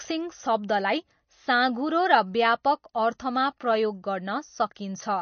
शब्दलाई साँघुरो र व्यापक अर्थमा प्रयोग गर्न सकिन्छ।